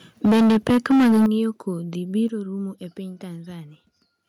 Bende pek mag ng’iewo kodhi biro rumo e piny Tanzania?